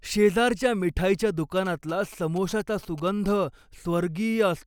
शेजारच्या मिठाईच्या दुकानातला समोशाचा सुगंध स्वर्गीय असतो.